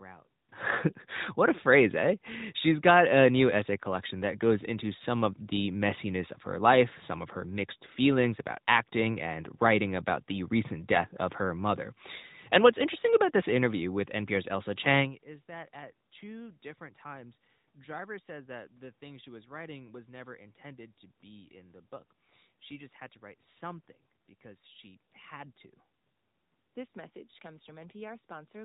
grout what a phrase, eh? She's got a new essay collection that goes into some of the messiness of her life, some of her mixed feelings about acting, and writing about the recent death of her mother. And what's interesting about this interview with NPR's Ailsa Chang is that at two different times, Driver says that the thing she was writing was never intended to be in the book. She just had to write something because she had to. This message comes from NPR sponsor